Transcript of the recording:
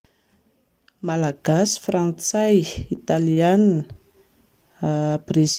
Malagasy, frantsay, Italiana,